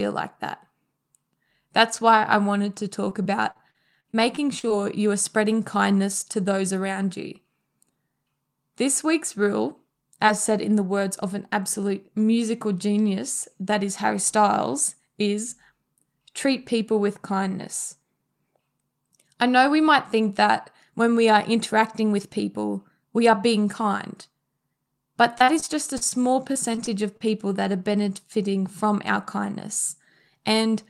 feel like that? That's why I wanted to talk about making sure you are spreading kindness to those around you. This week's rule as said in the words of an absolute musical genius that is Harry Styles, is treat people with kindness. I know we might think that when we are interacting with people, we are being kind. But that is just a small percentage of people that are benefiting from our kindness. And